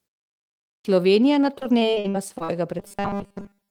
Slovenija na turneji nima svojega predstavnika.